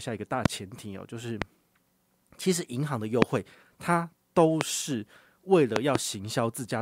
下一个大前提哦，就是其实银行的优惠，它都是为了要行销自家